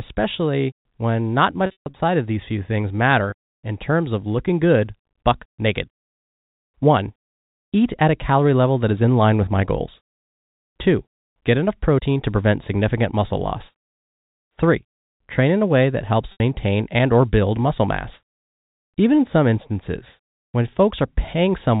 especially when not much outside of these few things matter in terms of looking good buck naked. 1. Eat at a calorie level that is in line with my goals. 2. Get enough protein to prevent significant muscle loss. 3. Train in a way that helps maintain and or build muscle mass. Even in some instances, when folks are paying someone